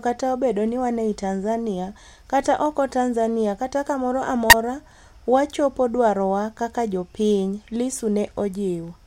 kata obed ni wan e i Tanzania, kata oko Tanzania kata kamoro amora wachopo dwarowa kaka jopiny," Lissu ne ojiwo